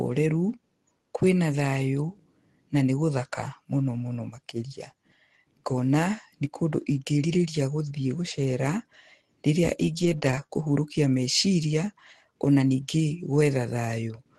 kũhoreru, kwĩna thayũ na nĩ gũthaka mũno mũno makĩria. Ngona nĩ kũndũ ingĩrirĩria gũthiĩ gũceera, rĩrĩa ingĩenda kũhũrũkia meciria, ona ningĩ gwetha thayũ.